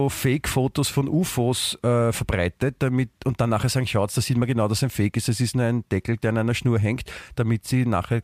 Fake-Fotos von UFOs äh, verbreitet, damit und dann nachher sagen, schaut, da sieht man genau, dass ein Fake ist. Es ist nur ein Deckel, der an einer Schnur hängt, damit sie nachher